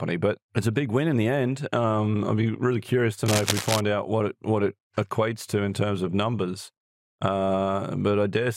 But it's a big win in the end. Um, I'd be really curious to know if we find out what it, what it equates to in terms of numbers. Uh, but I dare